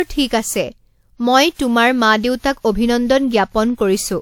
ঠিক আছে, মই তোমাৰ মা দেউতাক অভিনন্দন জ্ঞাপন কৰিছো।